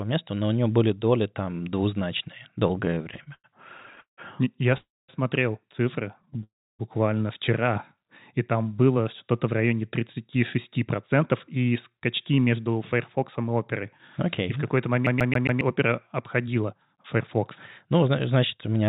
места, но у нее были доли там двузначные долгое время. Я смотрел цифры буквально вчера и там было что-то в районе 36%, и скачки между Firefox и Opera. Okay. И в какой-то момент Opera обходила Firefox. Ну, значит, у меня другие